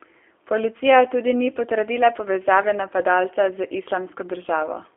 Policija tudi ni potrdila povezave napadalca z Islamsko državo.